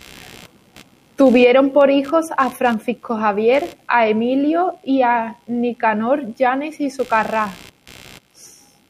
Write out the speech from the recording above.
Tuvieron por hijos a Francisco Javier, a Emilio y a Nicanor Yanes y Socarrás.